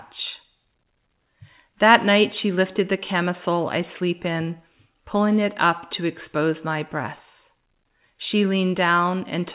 touch. That night she lifted the camisole I sleep in, pulling it up to expose my breasts. She leaned down and